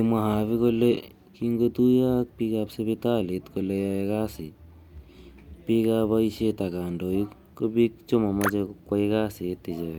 Kimwa Havi kole kingotuyo ak bik ab sipitalit kole yaoe kasi bik ab boishet ak kandoik ko bik chemomoche kwai kasit icheket